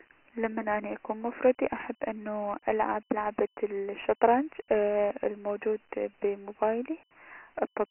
لمن اني اكون بمفردي احب انو العب لعبة الشطرنج الموجود بموبايلي